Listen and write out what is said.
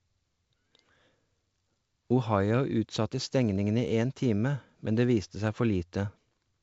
Ohio utsatte stengningen i én time, men det viste seg for lite.